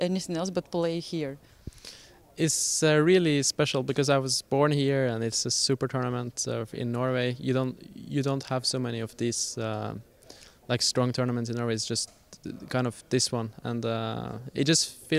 anything else but play here? It's uh, really special because I was born here and it's a super tournament uh, in Norway. You don't you don't have so many of these uh, like strong tournaments in Norway is just kind of this one, and uh, it just